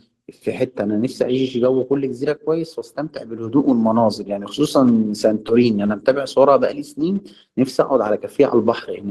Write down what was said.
في حته انا نفسي اعيش جو كل جزيره كويس واستمتع بالهدوء والمناظر يعني خصوصا سانتوريني انا متابع صورها بقالي سنين نفسي اقعد على كافيه على البحر